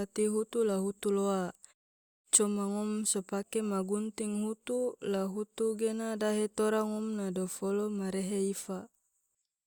wati hutu la hutu loa, coma ngom so pake magunting hutu la hutu gena dahe tora ngom na dofolo ma rehe ifa.